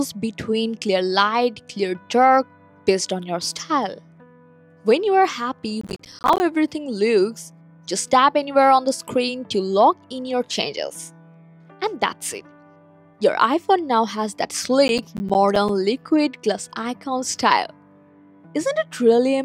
between clear light, clear dark based on your style. When you are happy with how everything looks, just tap anywhere on the screen to log in your changes. And that's it. Your iPhone now has that sleek, modern liquid glass icon style. Isn't it really